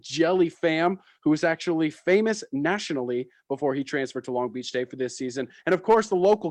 Jelly Fam, who was actually famous nationally before he transferred to Long Beach State for this season. And of course, the local